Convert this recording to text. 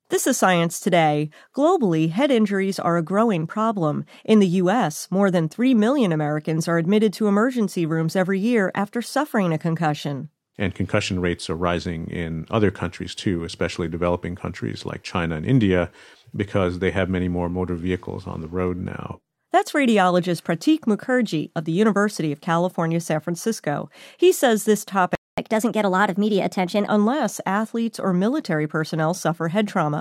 This is Science Today. Globally, head injuries are a growing problem. In the U.S., more than 3 million Americans are admitted to emergency rooms every year after suffering a concussion. And concussion rates are rising in other countries too, especially developing countries like China and India, because they have many more motor vehicles on the road now. That's radiologist Pratik Mukherjee of the University of California, San Francisco. He says this topic doesn't get a lot of media attention unless athletes or military personnel suffer head trauma.